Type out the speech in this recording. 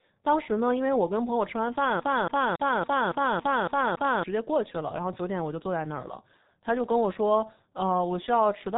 当时呢，因为我跟朋友吃完饭，直接过去了，然后九点我就坐在那儿了。他就跟我说，呃，我需要迟